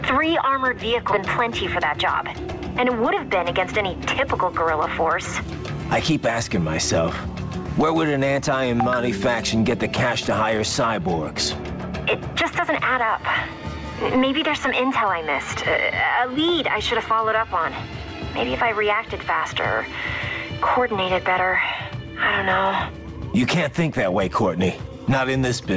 Three armored vehicles been plenty for that job. And it would have been against any typical guerrilla force. I keep asking myself, where would an anti-N'Mani faction get the cash to hire cyborgs? It just doesn't add up. Maybe there's some intel I missed, uh, a lead I should have followed up on. Maybe if I reacted faster, coordinated better. I don't know. You can't think that way, Courtney. Not in this